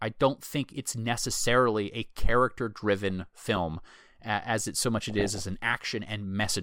I don't think it's necessarily a character driven film as it so much it is as an action and message